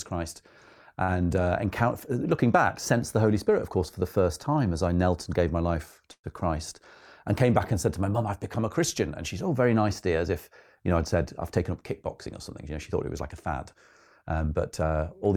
Christ and uh, and count, looking back, sensed the Holy Spirit, of course, for the first time as I knelt and gave my life to Christ, and came back and said to my mum, "I've become a Christian," and she's, "Oh, very nice, dear," as if you know I'd said I've taken up kickboxing or something. You know, she thought it was like a fad. Um, but uh, all